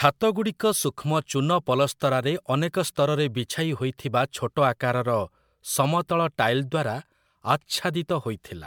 ଛାତଗୁଡ଼ିକ ସୂକ୍ଷ୍ମ ଚୂନ ପଲସ୍ତରାରେ ଅନେକ ସ୍ତରରେ ବିଛାଇହୋଇଥିବା ଛୋଟ ଆକାରର ସମତଳ ଟାଇଲ ଦ୍ଵାରା ଆଚ୍ଛାଦିତ ହୋଇଥିଲା